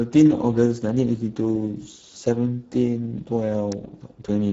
thirteen August nineteen eighty two seventeen twelve twenty